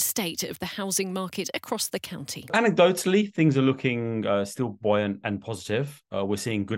state of the housing market across the county. Anecdotally, things are looking uh, still buoyant and positive. Uh, we're seeing good